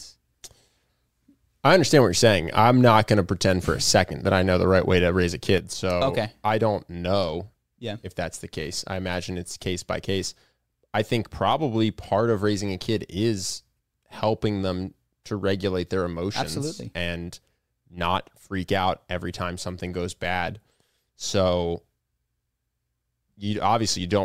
I understand what you're saying. I'm not going to pretend for a second that I know the right way to raise a kid. So Okay. I don't know Yeah. if that's the case. I imagine it's case by case. I think probably part of raising a kid is helping them to regulate their emotions Absolutely. and not freak out every time something goes bad. So you obviously you don't